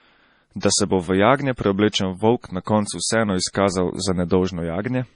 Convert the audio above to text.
Da se bo v jagnje preoblečen volk na koncu vseeno izkazal za nedolžno jagnje?